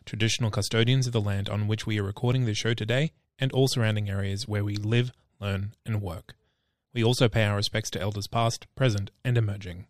traditional custodians of the land on which we are recording this show today and all surrounding areas where we live, learn, and work. We also pay our respects to elders past, present, and emerging.